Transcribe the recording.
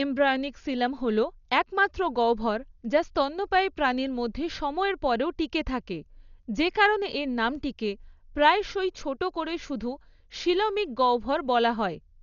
Intraembryonic coelom হল একমাত্র গহ্বর যা স্তন্যপায়ী প্রাণীর মধ্যে সময়ের পরেও টিকে থাকে, যে কারণে এর নামটিকে প্রায়শই ছোট করে শুধু সিলমিক গহ্বর বলা হয়।